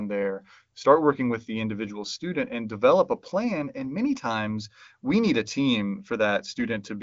there, start working with the individual student and develop a plan. And many times we need a team for that student to